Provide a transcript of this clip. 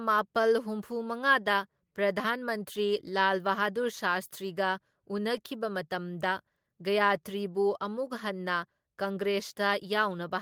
ꯇꯔꯥꯃꯥꯄꯜ ꯍꯨꯝꯐꯨ ꯃꯉꯥꯗ ꯄ꯭ꯔꯙꯥꯟ ꯃꯟꯇ꯭ꯔꯤ ꯂꯥꯜ ꯕꯍꯥꯗꯨꯔ ꯁꯥꯁꯇ꯭ꯔꯤꯒ ꯎꯅꯈꯤꯕ ꯃꯇꯝꯗ ꯒꯌꯇ꯭ꯔꯤꯕꯨ ꯑꯃꯨꯛ ꯍꯟꯅ ꯀꯪꯒ꯭ꯔꯦꯁꯇ ꯌꯥꯎꯅꯕ